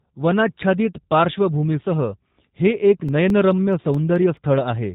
वनाच्छादित पार्श्वभूमीसह हे एक नयनरम्य सौंदर्यस्थळ आहे.